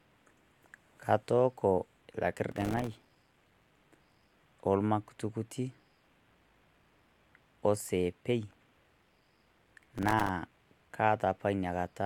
Atooko lakrrding'ai oo lmakutikuti oo seepei naa kaata apaa nyiakata